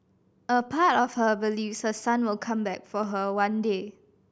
a part of her believes her son will come back for her one day